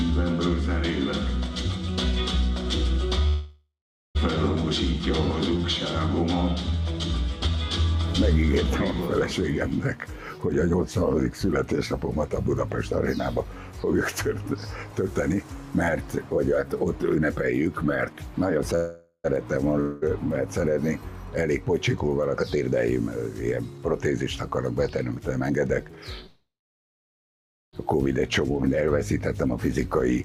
szívemből zenélek, felhangosítja a hazugságomat. Megígértem a feleségemnek, hogy a 80. születésnapomat a Budapest arénába fogjuk tölteni, mert vagy, hát ott ünnepeljük, mert nagyon szeretem volna mert szeretni, elég pocsikul a térdeim, ilyen protézist akarok betenni, amit nem engedek. A Covid egy csomó, mint elveszítettem a fizikai